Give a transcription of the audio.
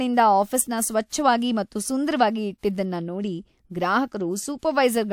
ಆಫಿಸ್ನ ಸ್ವಚ್ಛವಾಗಿ ಮತ್ತು ಸುಂದ್ರವಾಗಿ ಇಟ್ಟಿದ್ದನ್ನ ನೋಡಿ ಗ್ರಾಹಕರು ಸೂಪರ್ವೈಸರ್